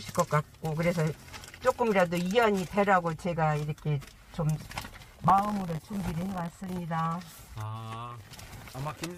것 같고 그래서 조금이라도 이연이 되라고 제가 이렇게 좀 마음으로 준비를 해왔습니다. 아 아마 김지상